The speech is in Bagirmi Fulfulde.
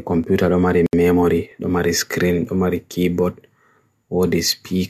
computa domari memory, domari screen, domari keyboard odis pika.